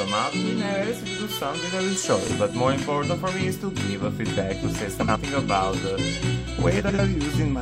automatic In iOS it will do something I will show you, but more important for me is to give a feedback, to say something about the way that I'm using my